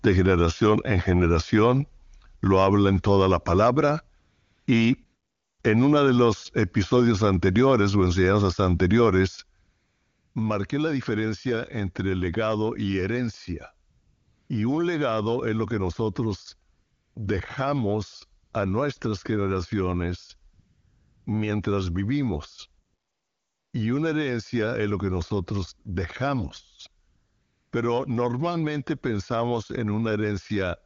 de generación en generación, lo habla en toda la palabra, y en uno de los episodios anteriores o enseñanzas anteriores, marqué la diferencia entre legado y herencia. Y un legado es lo que nosotros dejamos a nuestras generaciones mientras vivimos y una herencia es lo que nosotros dejamos. Pero normalmente pensamos en una herencia